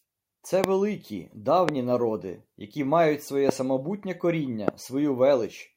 Це великі, давні народи, які мають своє самобутнє коріння, свою велич,